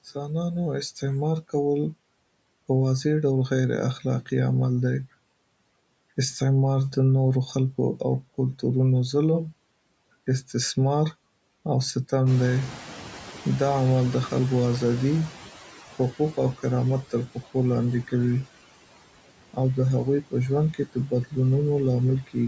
انسانانو استعمار کول په واضح ډول غیر اخلاقي دی. استعمار د نورو خلکو او کلتورونو ظلم، استثمار او ستم دی. دا عمل د خلکو ازادي، حقوق او کرامت تر پښو لاندې کوي، او د هغوی په ژوند کې د بدلونونو لامل